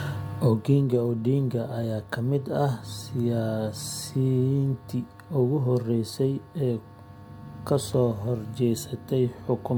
Oginga Odinga ayaa ka mid ahaa siyaasiyiintii ugu horeysay ee ka soo horjeestay xukuumadda